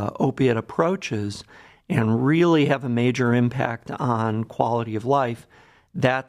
opiate approaches and really have a major impact on quality of life, that's,